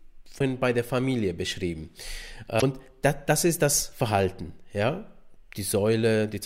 vorhin bei der Familie beschrieben. und dat, das ist das Verhalten, ja? Die Säule, die